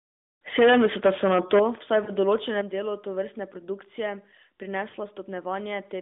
Sedemdeseta so nato, vsaj v določenem delu tovrstne produkcije, prinesla stopnjevanje te